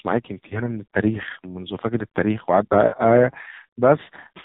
معاك انت من التاريخ منذ فجر التاريخ وعدى آه، بس